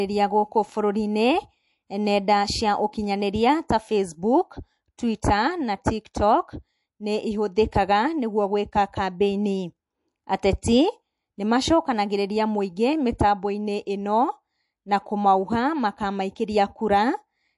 gũkũ bũrũri-inĩ, nenda cia ũkinyanĩria ta facebook, twitter na tiktok nĩ ihũthĩkaga nĩgwo gwĩka kambeini. Ateti nĩ macokanagĩrĩria mũingĩ mĩtambo-inĩ ĩno, na kũmauha makamaikĩria kura